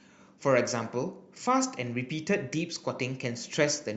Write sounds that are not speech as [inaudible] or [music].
[noise] for example fast and repeated deep squatting can stress the